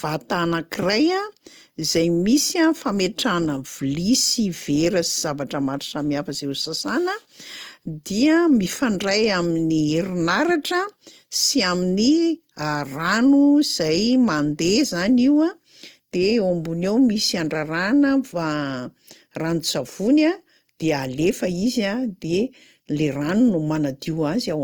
vata anankiray a zay misy a fametrahana vilia sy vera sy zavatra maro samihafa zay ho sasana, dia mifandray amin'ny herinaratra sy amin'ny rano zay mandeha zany io, de eo ambony eo misy andrarahana ranon-tsavony a, de alefa izy a, de le rano no manadio azy ao